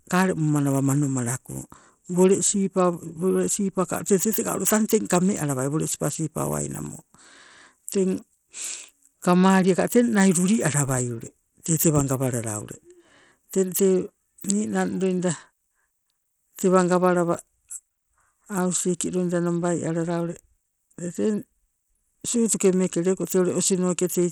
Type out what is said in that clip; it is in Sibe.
kalemomanawa manomalako, wole siipaka teteka ule tang kame alawai wole siipawowainamo. Teng kamali aka teng nai luli alawai tee tewa gawalala ule, teng tee ninang loida tewa gawalawa hausik loida nabai alala ule tete sutuke meeke leko, tee osinoke tei